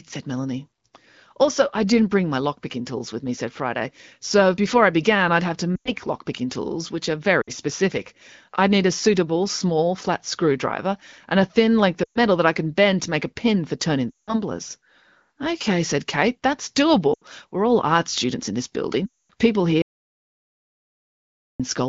said Melanie. Also, I didn't bring my lockpicking tools with me, said Friday. So before I began, I'd have to make lockpicking tools, which are very specific. I'd need a suitable, small, flat screwdriver and a thin length metal that I can bend to make a pin for turning tumblers. Okay, said Kate, that's doable. We're all art students in this building. People here